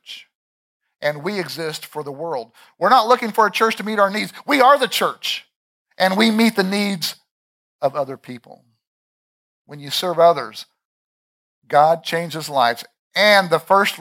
church and we exist for the world. We're not looking for a church to meet our needs. We are the church, and we meet the needs of other people. When you serve others, God changes lives. And the first